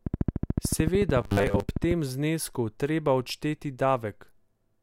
Seveda pa je ob tem znesku treba odšteti davek ...